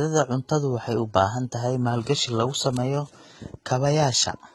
cuntadu waxay u baahan tahay maalgashi lagu sameeyo kaabayaasha.